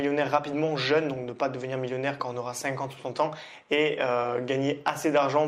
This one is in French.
millionnaire rapidement jeune, donc ne pas devenir millionnaire quand on aura 50 ou 60 ans, et euh, gagner assez d'argent